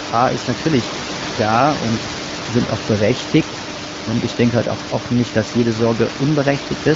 Gefahr ist natürlich da und sind auch berechtigt. Und ich denke halt auch, auch nicht, dass jede Sorge unberechtigt